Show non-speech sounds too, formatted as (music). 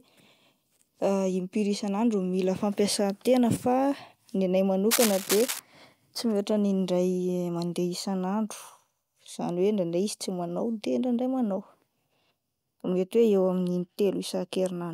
(hesitation) impiry isan'andro no mila fampiasan-tena fa ny anay manokana de tsy mihoatra ny indray mandeha isan'andro, izany hoe indraindray izy tsy manao de ndraindray manao ,mety hoe eo amin'ny in-telo isan-kerinandro